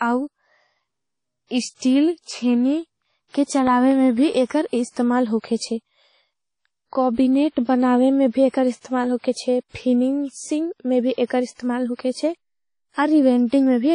आउ। स्टील चेनी के चलावे में भी एकर इस्तमाल होके छे। कॉबिनेट बनावे में भी एकर इस्तमाल होके छे। फिनिंशिंग में भी एकर इस्तमाल होके छे और। रिवेंटिंग में भी